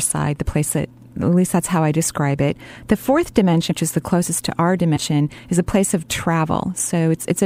side, the place that at least that's how I describe it. The fourth dimension, which is the closest to our dimension, is a place of travel. So it's it's